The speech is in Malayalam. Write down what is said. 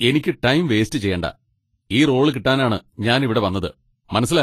എനിക്ക് ടൈം വേസ്റ്റ് ചെയ്യണ്ട! ഈ റോള് കിട്ടാനാണ് ഞാനിവിടെ വന്നത്. മനസ്സിലായോ?